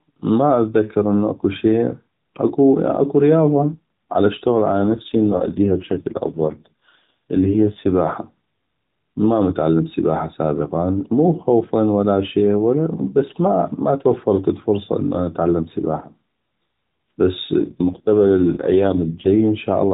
ما اتذكر انو اكو شي اكو. رياضه علشتغل على نفسي انو ااديها بشكل افضل اللي هيه السباحه ما متعلم سباحه سابقا مو خوفا ولا شي بس ما توفرت الفرصه انو انا اتعلم سباحه بس مقتبل الايام الجي أن شاء الله